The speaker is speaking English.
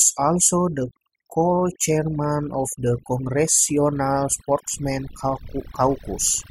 also the co-chairman of the Congressional Sportsmen's Caucus.